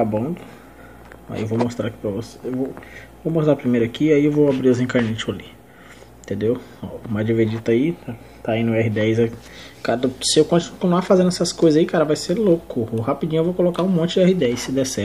acabando. Aí eu vou mostrar aqui pra vocês. Eu vou, vou mostrar primeiro aqui, aí eu vou abrir as incarnates ali. Entendeu? Ó, o Majin Vegeta aí, tá, tá aí no R10. Cara, se eu continuar fazendo essas coisas aí, cara, vai ser louco. Rapidinho eu vou colocar um monte de R10, se der